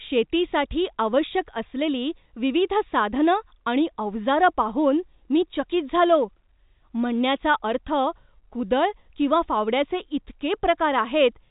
शेतीसाठी आवश्यक असलेली विविध साधनं आणि अवजारं पाहून मी चकित झालो. म्हणण्याचा अर्थ, कुदळ किंवा फावड्याचे इतके प्रकार आहेत